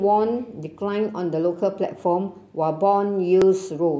won declined on the local platform while bond yields